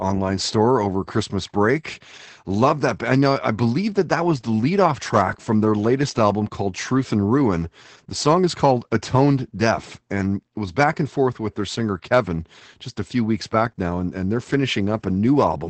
online store over Christmas break. Love that. I know. I believe that that was the lead-off track from their latest album called Truth and Ruin. The song is called Atoned Deaf and was back and forth with their singer Kevin just a few weeks back now, and, and they're finishing up a new album.